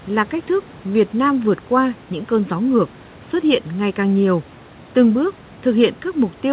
là cách thức Việt Nam vượt qua những cơn gió ngược xuất hiện ngày càng nhiều, từng bước thực hiện các mục tiêu